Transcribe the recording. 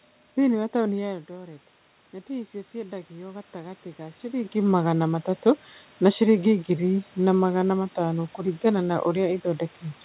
Thĩinĩ wa taũni ya Erindoreti, neti icio ciendagio gatagatĩ ka Shmagana matatũ na cĩrĩngi ngiri na magana matano kũringana na ũrĩa ithondeketwo.